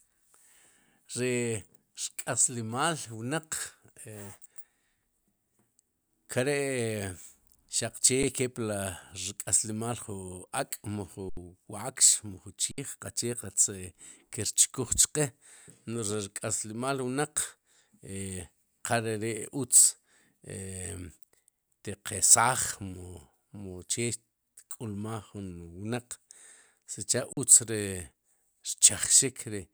Ri rk'aslimaal wnaq e nkere'xaq che kepli rk'aslimaal ju ak'mu ju wakx, mu ju chiij, qache qatz e kirchkuj chqe, no'j ri rk'aslimal wnaq e qareri utz e teqesaaj mu mu che tk'ulmaj jun wnaq sicha'utz re rchajrik ri